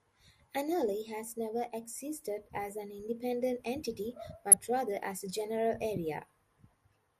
Anerley has never existed as an independent entity, but rather as a general area.